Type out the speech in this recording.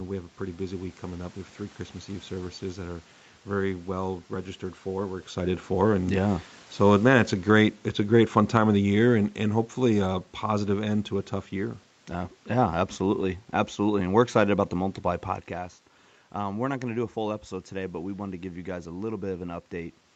know we have a pretty busy week coming up. We have three Christmas Eve services that are very well registered for. We're excited for, and yeah so man, it's a great it's a great fun time of the year, and and hopefully a positive end to a tough year. Uh, yeah, absolutely, absolutely, and we're excited about the Multiply podcast. Um, we're not going to do a full episode today, but we wanted to give you guys a little bit of an update.